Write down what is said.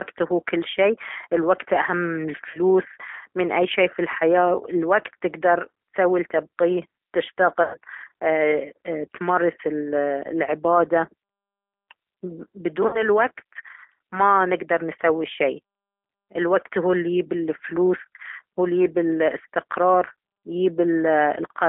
الوقت هو كل شيء الوقت أهم من الفلوس من أي شيء في الحياة الوقت تقدر تسوي الي تبغيه تشتغل ايه تمارس العبادة بدون الوقت ما نقدر نسوي شيء الوقت هو الي ييب الفلوس هو الي ييب الاستقرار ييب